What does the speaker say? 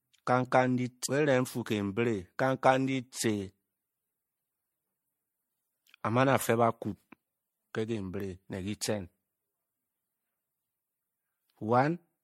Kang Kang la ti amana fer ba kul ke Kembele le ke ten wan